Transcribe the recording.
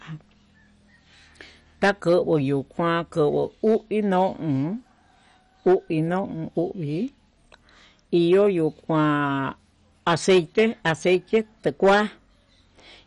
takoyo yuu kako uhi no'o on, uhi non uhi hi yoyuu kuán aceite aceite tekuá